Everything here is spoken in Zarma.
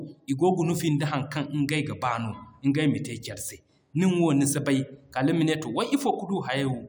igo ga nufin da haŋ kaŋ ngay ga ba no ngey ma te care se nin wo nisi bay kal nima ne: way to ifo ka du hayey wo